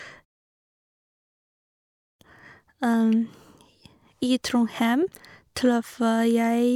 I Trondheim treffer jeg